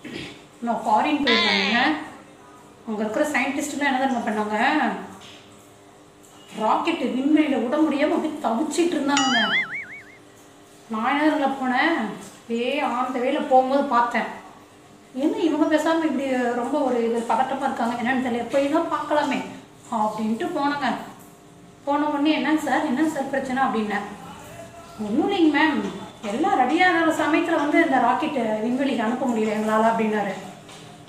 நான் ஃபாரின் போயிருந்தாங்க அங்கே இருக்கிற சயின்டிஸ்ட்லாம் என்ன தெரியுமா பண்ணாங்க ராக்கெட்டு விண்வெளியில் விட முடியாமல் அப்படியே தவிச்சிட்டு இருந்தாங்க நான் என்ன போனேன் வே ஆந்த வேல போகும்போது பார்த்தேன் என்ன இவங்க பேசாமல் இப்படி ரொம்ப ஒரு இது பதட்டமாக இருக்காங்க என்னென்னு தெரியல போய் பார்க்கலாமே அப்படின்ட்டு போனங்க போன உடனே என்னங்க சார் என்ன சார் பிரச்சனை அப்படின்னேன் ஒன்றும் இல்லைங்க மேம் எல்லாம் இருந்த சமயத்தில் வந்து இந்த ராக்கெட்டு விண்வெளிக்கு அனுப்ப முடியல எங்களால் அப்படின்னாரு